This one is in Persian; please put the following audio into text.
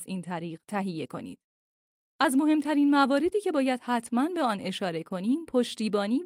این طریق تهیه کنید. از مهمترین مواردی که باید حتما به آن اشاره کنیم پشتیبانی